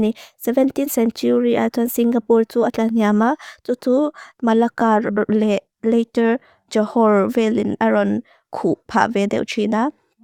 ni. Seventeenth century tuan Singapura tu atlat niang ma, tu tu Malaka later Johor Velen Arun ku pa beda utrina.